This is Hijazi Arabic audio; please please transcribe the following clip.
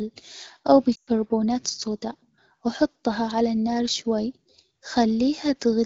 أو بيكربونات الصودا، و حطها علي النار شوي، خليها تغلي